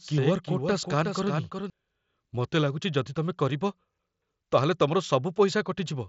ସେ କ୍ୟୁ.ଆର୍. କୋଡ଼୍‌ଟା ସ୍କାନ୍ କରନି । ମତେ ଲାଗୁଚି ଯଦି ତମେ କରିବ, ତା'ହେଲେ ତମର ସବୁ ପଇସା କଟିଯିବ ।